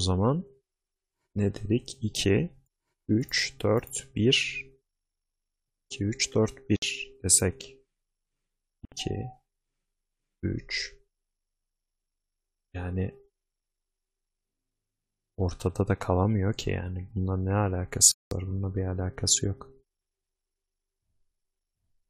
zaman ne dedik? 2, 3, 4, 1, 2, 3, 4, 1 desek 2, 3 yani ortada da kalamıyor ki yani bunda ne alakası var? Bunda bir alakası yok.